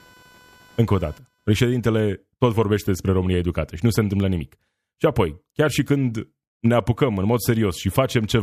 încă o dată, președintele tot vorbește despre România educată și nu se întâmplă nimic. Și apoi, chiar și când ne apucăm în mod serios și facem